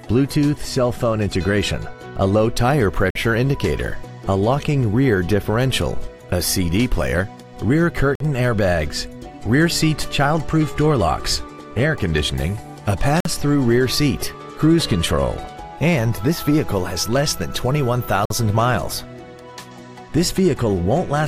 Bluetooth cell phone integration, a low tire pressure indicator, a locking rear differential, a CD player, rear curtain airbags, rear seat childproof door locks, air conditioning, a pass-through rear seat, cruise control, and this vehicle has less than 21,000 miles. This vehicle won't last